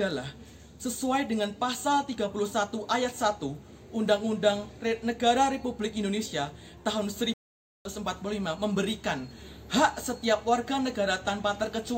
adalah sesuai dengan pasal 31 ayat 1 Undang-Undang Negara Republik Indonesia tahun 1945 memberikan hak setiap warga negara tanpa terkecuali.